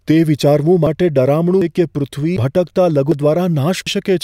તે વિચારવું માટે ડરામણું કે પૃથ્વી ભટકતા લઘુગ્રહ દ્વારા નાશ શકે